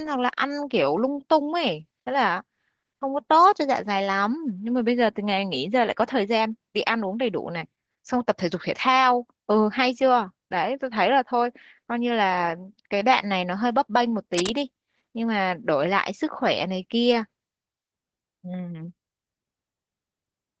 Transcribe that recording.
hoặc là ăn kiểu lung tung ấy. Thế là không có tốt cho dạ dày lắm nhưng mà bây giờ từ ngày nghỉ giờ lại có thời gian đi ăn uống đầy đủ này xong tập thể dục thể thao ừ hay chưa đấy tôi thấy là thôi coi như là cái đoạn này nó hơi bấp bênh một tí đi nhưng mà đổi lại sức khỏe này kia Ừ.